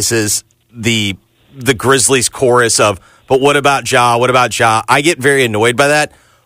arises, the the Grizzlies chorus of "But what about Ja? What about Ja?" I get very annoyed by that.